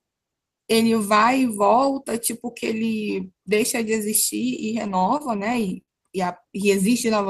ele vai e volta, tipo que ele deixa de existir e renova, né? E, e, a- e existe